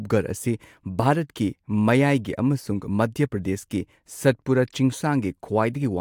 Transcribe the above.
ꯙꯨꯞꯒꯔ ꯑꯁꯤ ꯚꯥꯔꯠꯀꯤ ꯃꯌꯥꯏꯒꯤ ꯑꯃꯁꯨꯡ ꯃꯙ꯭ꯌ ꯄ꯭ꯔꯗꯦꯁꯀꯤ ꯁꯠꯄꯨꯔꯥ ꯆꯤꯡꯁꯥꯡꯒꯤ ꯈ꯭ꯋꯥꯏꯗꯒꯤ